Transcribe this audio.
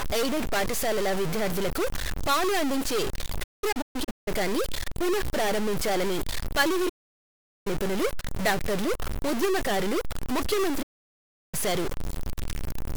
Aided పాఠశాలల విద్యార్థులకు పాలు అందించే క్షీర భాగ్య పథకాన్ని పునఃప్రారంభించాలని పలువురు నిపుణులు, డాక్టర్లు, ఉద్యమకారులు ముఖ్యమంత్రికి రాశారు.